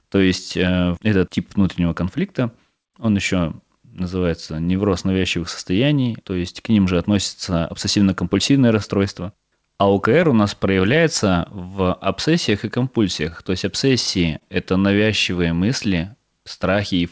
То есть э, этот тип внутреннего конфликта, он еще называется невроз навязчивых состояний, то есть к ним же относится обсессивно-компульсивное расстройство. А ОКР у нас проявляется в обсессиях и компульсиях. То есть обсессии – это навязчивые мысли, страхи и